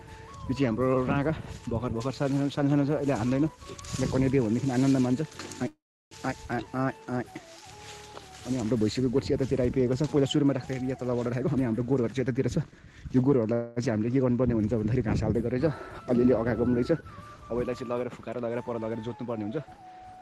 यो चाहिँ हाम्रो राँगा भर्खर भर्खर सानो सानो सानो छ अहिले हान्दैन यसले कन्या दियो भनेदेखि आनन्द मान्छ अनि हाम्रो भैँसीको गोठ चाहिँ यतातिर आइपुगेको छ पहिला सुरुमा राख्दाखेरि यहाँ तलबाट राखेको अनि हाम्रो गोरुहरू चाहिँ यतातिर छ यो गोरुहरूलाई चाहिँ हामीले के गर्नुपर्ने हुन्छ भन्दाखेरि घाँस हाल्दै गरेछ अलिअलि अगाएको पनि रहेछ अब यसलाई चाहिँ लगेर फुकाएर लगेर पर लगेर जोत्नुपर्ने हुन्छ